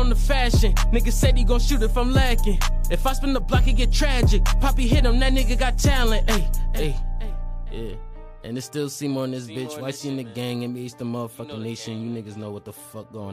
on the fashion. Nigga said he gon' shoot if I'm lacking. If I spin the block, it get tragic. Poppy hit him, that nigga got talent. Hey, hey, yeah. And it's still Cmore in this bitch. Why in the gang and me, the motherfucking you know the nation? Gang. You niggas know what the fuck going